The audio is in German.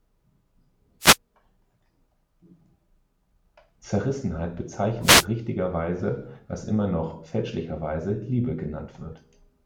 Zerrissenheit bezeichnet richtiger Weise, was immer noch, fälschlicherweise, Liebe genannt wird.